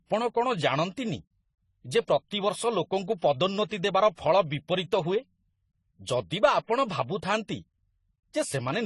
ଆପଣ କ'ଣ ଜାଣନ୍ତିନି ଯେ ପ୍ରତିବର୍ଷ ଲୋକଙ୍କୁ ପଦୋନ୍ନତି ଦେବାର ଫଳ ବିପରୀତ ହୁଏ, ଯଦିବା ଆପଣ ଭାବୁଥାନ୍ତି ଯେ ସେମାନେ